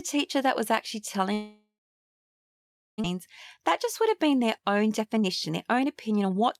teacher that was actually telling means, that just would have been their own definition, their own opinion on what